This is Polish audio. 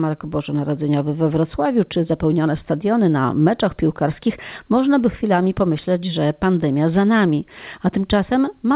bożonarodzeniowy we Wrocławiu czy zapełnione stadiony na meczach piłkarskich, można by chwilami pomyśleć, że pandemia za nami. A tymczasem mamy